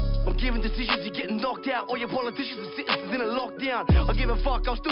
I'm giving decisions, you're getting knocked out. All your politicians and citizens in a lockdown. I give a fuck, I'll still